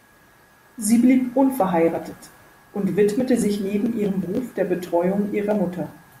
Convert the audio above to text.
Sie blieb unverheiratet und widmete sich neben ihrem Beruf der Betreuung ihrer Mutter.